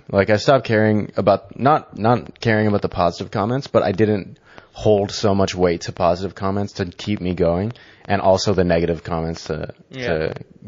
like i stopped caring about not not caring about the positive comments but i didn't hold so much weight to positive comments to keep me going and also the negative comments to, yeah. to